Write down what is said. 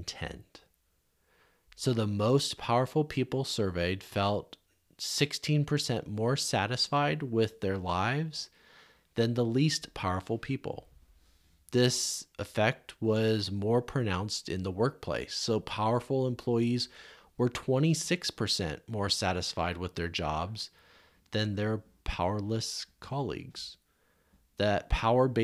content. So the most powerful people surveyed felt 16% more satisfied with their lives than the least powerful people. This effect was more pronounced in the workplace. So powerful employees were 26% more satisfied with their jobs than their powerless colleagues. That power